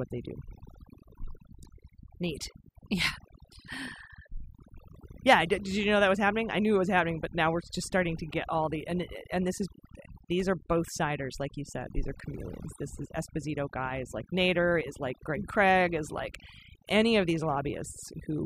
what they do. Neat. Yeah. Yeah, did, did you know that was happening? I knew it was happening, but now we're just starting to get all the and and this is these are both siders, like you said. These are chameleons. This is Esposito guy is like Nader, is like Greg mm. Craig, is like any of these lobbyists who